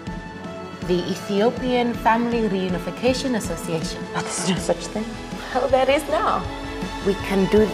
the Ethiopian Family Reunification Association. But oh, there's no such thing. Well, there is now. We can do